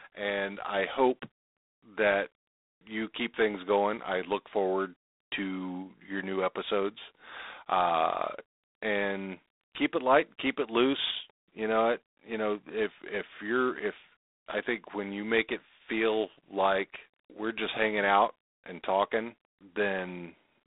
and I hope that you keep things going. I look forward to your new episodes. Uh and keep it light, keep it loose. You know, it, you know, if if you're if I think when you make it feel like we're just hanging out and talking, then